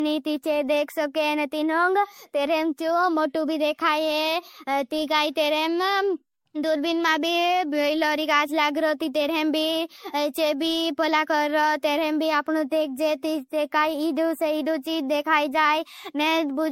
नहीं ती चे देख सकेन। तीन हुंग तेरेम चू मोटू भी देखाये। ती काई तेरेम दुर्बिन मा भी बिलोरी काज लाग रोती तेरेम भी चेभ जायती।